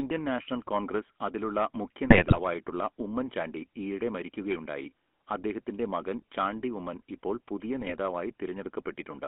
Indian national Congress അതിലുള്ള മുഖ്യ നേതാവ് ആയിട്ടുള്ള ഉമ്മൻചാണ്ടി ഈയിടെ മരിക്കുകയുണ്ടായി, അദ്ദേഹത്തിൻ്റെ മകൻ ചാണ്ടി ഉമ്മൻ ഇപ്പോൾ പുതിയ നേതാവായി തിരഞ്ഞെടുക്കപ്പെട്ടിട്ടുണ്ട്